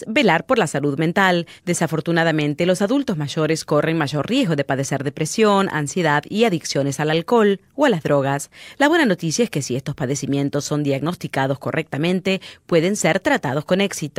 velar por la salud mental. Desafortunadamente, los adultos mayores corren mayor riesgo de padecer depresión, ansiedad y adicciones al alcohol o a las drogas. La buena noticia es que si estos padecimientos son diagnosticados correctamente, pueden ser tratados con éxito.